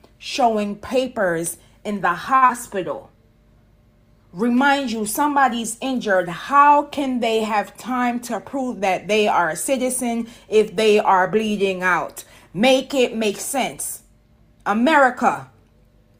showing papers in the hospital. Remind you, somebody's injured. How can they have time to prove that they are a citizen if they are bleeding out? Make it make sense. America,